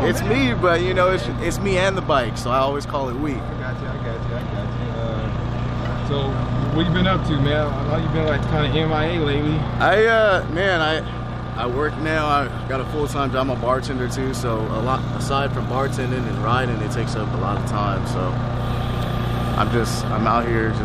It's man. me, but you know, it's it's me and the bike, so I always call it weak. I got you. I got you. I got you. Uh, so what you been up to, man? I thought you been like kind of MIA lately. I uh, man, I I work now. I got a full time job. I'm a bartender too, so a lot aside from bartending and riding, it takes up a lot of time. So I'm just I'm out here